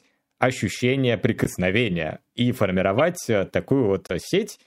ощущение прикосновения и формировать такую вот сеть